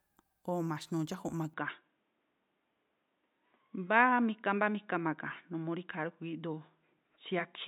o̱ ma̱xnu̱u̱ dxáju̱nꞌ ma̱ga̱a̱n, mbá mika, mbá mika ma̱ga̱a̱n, numuu rí ikhaa ríꞌkhui̱ gíꞌdoo tsiakhi̱i̱